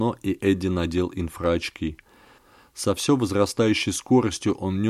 и Эдди надел инфраочки. Со все возрастающей скоростью он